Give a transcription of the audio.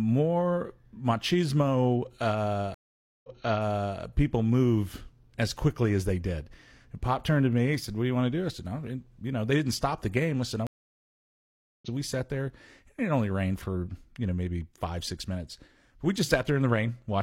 more machismo uh, people move as quickly as they did. And Pop turned to me. He said, "What do you want to do?" I said, "No." And, you know, they didn't stop the game. I said, "I So we sat there. It only rained for you know maybe five six minutes. But we just sat there in the rain, watched